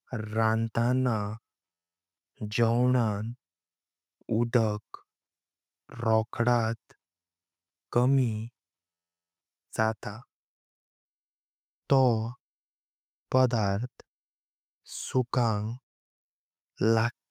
रंतां जोवनां उदक रोकदात कमी जातां, तो पदार्थ सुकांक लागतां।